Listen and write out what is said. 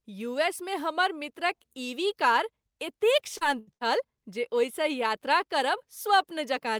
U S मे हमर मित्रक ई. वी. कार एतेक शान्त छल जे ओहिसँ यात्रा करब स्वप्न जकाँ